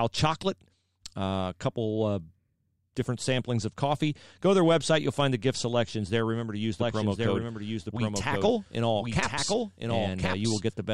chocolate, uh, a couple uh, different samplings of coffee. Go to their website. You'll find the gift selections there. Remember to use the promo code We Tackle in all caps, and uh, you will get the